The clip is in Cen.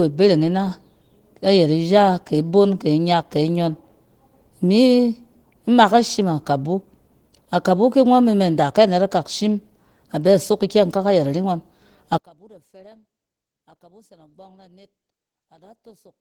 awe bereng ina, ayɛt ija, ke ibon, ke inyak ke inyon, imi mak ashim akabu. Akabu ki ngͻn mi menda, kea net akak shim a bɛ sok ikyɛng kak ayɛt ari ngͻn, akabu da fɛrɛng. Akabu se nagbͻng na anet, ada tosok